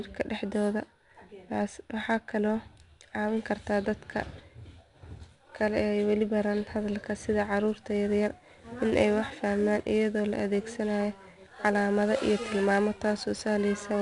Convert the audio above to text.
dhexdooda waxay kaloo caawin kartaa dadka kale ee aan weli baran hadalka sida carruurta yar yar in ay wax fahmaan iyadoo la adeegsado calaamado iyo tilmaamo taasoo sahlaysa